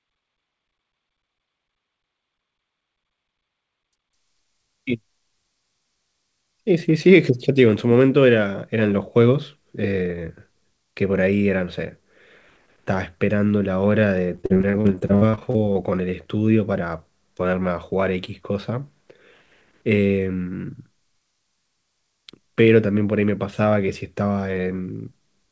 Sí, sí, sí, sí, es que ya te digo, en su momento era, eran los juegos, eh, que por ahí eran, no sé. Estaba esperando la hora de terminar con el trabajo o con el estudio para ponerme a jugar X cosa. Em, pero también por ahí me pasaba que si estaba en-